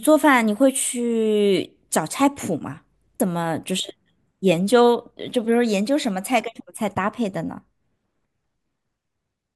做饭，你会去找菜谱吗？怎么就是研究，就比如说研究什么菜跟什么菜搭配的呢？